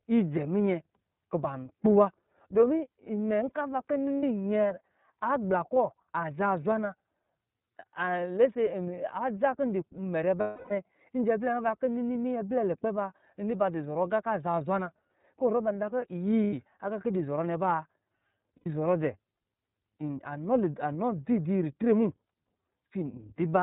minyɛ kɔ ba kpɔ wa nkɔ ava kɔ nnini nyɛ agbla kɔ aza zwa na adza kɔ ndɔ mɛrɛ ba nɛ ava kɔ nnini minyɛ ble lukpɛ ba ba zɔrɔ aga ka zazwa na kɔ nrɔ ba kɔ ntakɔ iyi aga kɔ yi dɔ zɔrɔ nɛba zɔrɔ dɛ anɔ ndzi duyi ritre mu